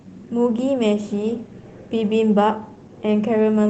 Mugi Meshi Bibimbap and Caramelized